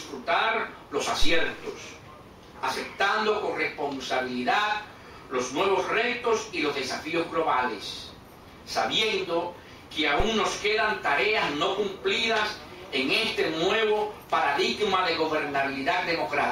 disfrutar los aciertos, aceptando con responsabilidad los nuevos retos y los desafíos globales, sabiendo que aún nos quedan tareas no cumplidas en este nuevo paradigma de gobernabilidad democrática